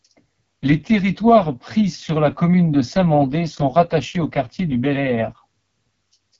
Les territoires pris sur la commune de Saint-Mandé sont rattachés au quartier du Bel-Air.